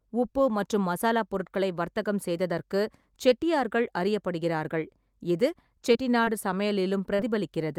உப்பு மற்றும் மசாலா பொருட்களை வர்த்தகம் செய்ததற்கு செட்டியார்கள் அறியப்படுகிறார்கள், இது செட்டிநாடு சமையலிலும் பிரதிபலிக்கிறது.